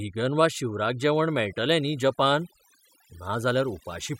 Vegan वा शिवराक जेवण मेळटलें न्ही जपान? नाजाल्यार उपाशीं